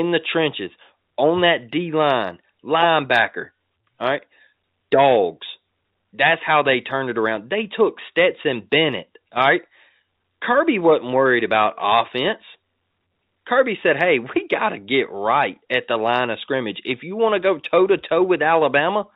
the trenches on that D line, linebacker. All right, dogs. That's how they turned it around. They took Stetson Bennett. All right, Kirby wasn't worried about offense. Kirby said, Hey, we got to get right at the line of scrimmage. If you want to go toe to toe with Alabama,